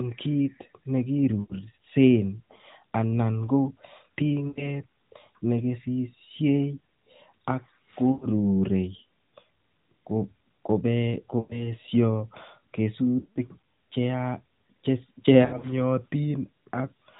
kiit nekiruursen anan ko tinget nekesisie ak koruure kobeesyo kesutik cheyaamyotin ak